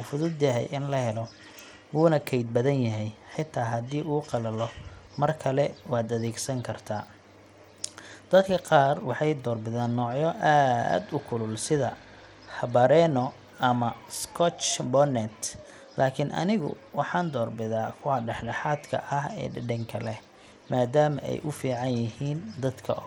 fudud yahay in la helo, wuuna kayd badan yahay xitaa haddii uu qalalo, mar kale waad adeegsan kartaa. Dadka qaar waxay doorbidaan noocyo aad u kulul sida habanero ama scotch bonnet, laakiin anigu waxaan doorbidaa kuwa dhexdhexaadka ah ee dhadhanka leh, maadaama ay u fiican yihiin dadka